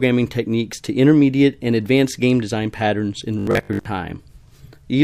programming techniques to intermediate and advanced game design patterns in record time. Even